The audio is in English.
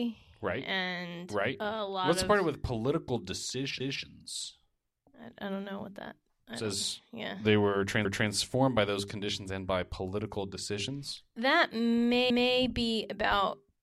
Right. And right. a lot What's of, part of with political decisions? I, I don't know what that I says yeah. they were transformed by those conditions and by political decisions. That may be about